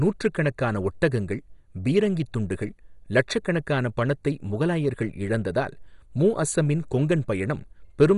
நூற்றுக்கணக்கான ஒட்டகங்கள், பீரங்கித் துண்டுகள், லட்சக்கணக்கான பணத்தை முகலாயர்கள் இழந்ததால், முஅஸ்ஸமின் கொங்கன் பயணம் பெரும்